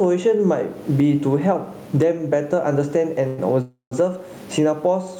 solution might be to help them better understand and observe Singapore's